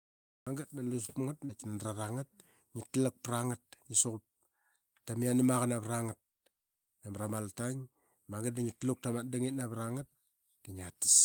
Magatda lus pam mgat da naitki rarangat de ngi tlak prangat i ngi suqup tama yanamaqa navrangat namra ma altain. De magat da ngi tluk tama at dangit navrangat da ngi atas.